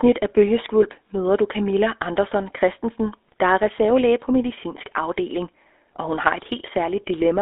af Bølgeskvulp møder du Camilla Andersson Christensen, der er reservelæge på medicinsk afdeling, og hun har et helt særligt dilemma